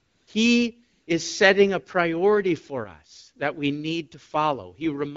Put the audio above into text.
He is setting a priority for us that we need to follow. He